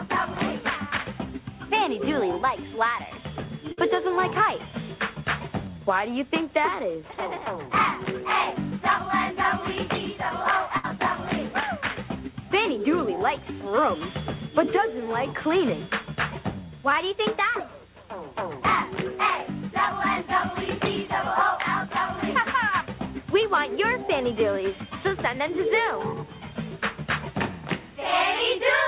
Danny Dooley likes ladders, but doesn't like heights. Why do you think that is? Danny Dooley likes brooms, but doesn't like cleaning. Why do you think that is? We want your Fannee Doolees, so send them to Zoo. Fannee